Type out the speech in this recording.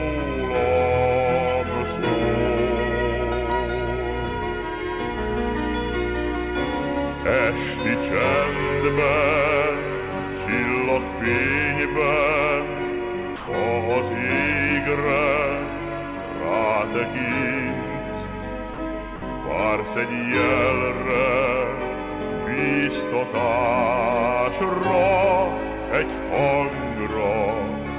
szól. Esti csendben, csillagfényben, az égre rátekintsz, vársz egy jelre, biztatásra, egy hangra,